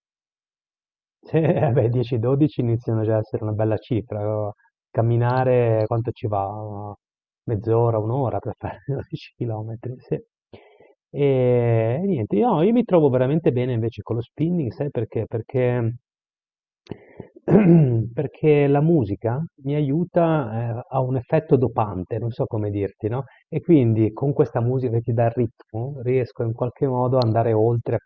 Sì, eh beh, 10-12 iniziano già a essere una bella cifra. Camminare quanto ci va? Mezz'ora, un'ora per fare 12 km, sì. E niente, io, io mi trovo veramente bene invece con lo spinning, sai perché? Perché, perché la musica mi aiuta, eh, ha un effetto dopante, non so come dirti, no? E quindi con questa musica che ti dà il ritmo riesco in qualche modo ad andare oltre a